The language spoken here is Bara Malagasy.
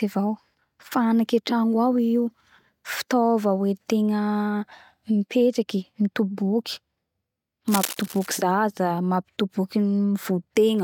avao fanaky atragno ao i io fitaova oenty tegna mipetraky mitoboky mapitoboky zaza mapitoboky ny voditegna